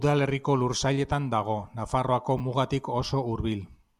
udalerriko lursailetan dago, Nafarroako mugatik oso hurbil.